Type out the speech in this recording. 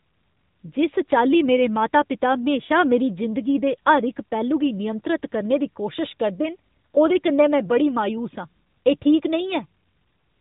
जिस चाल्ली मेरे माता पिता म्हेशा मेरी जिंदगी दे हर इक पैह्लू गी नियंत्रत करने दी कोशश करदे न, ओह्दे कन्नै में बड़ी मायूस आं। एह् ठीक नेईं ऐ।